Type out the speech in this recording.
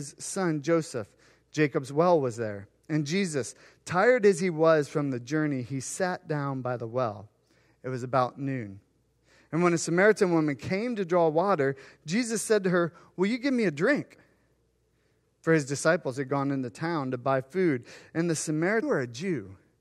son Joseph. Jacob's well was there. And Jesus, tired as he was from the journey, he sat down by the well. It was about noon. And when a Samaritan woman came to draw water, Jesus said to her, Will you give me a drink? for his disciples had gone into town to buy food. And the Samaritan are a Jew,